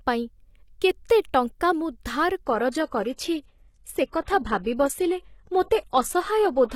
ପାଇଁ କେତେ ଟଙ୍କା ମୁଁ ଧାର୍ କରଜ କରିଛି, ସେ କଥା ଭାବି ବସିଲେ, ମୋତେ ଅସହାୟ ବୋଧ